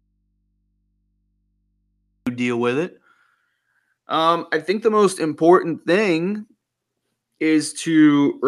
deal with it? Um, I think the most important thing is to